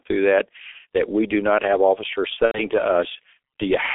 through that, that we do not have officers saying to us, Do you have